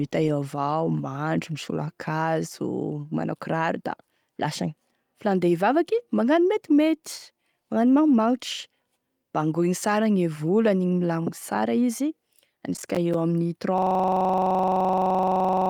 minutes eo avao mandro, misolo ankazo, manao kiraro da lasagne, fa laha handeha hivavaky da magnano metimety, magnano magnimagnitry, bangoigny sara gne volo anigny milamigny sara izy, anisika ame trente